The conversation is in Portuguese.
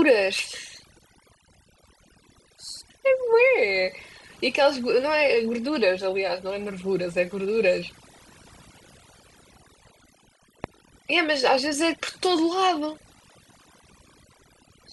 É. E aquelas, go- não é, gorduras, aliás, não é nervuras, é gorduras. É, mas às vezes é por todo lado.